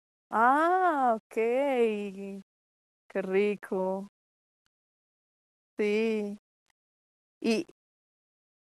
Ah, ok. Qué rico. Sí. Y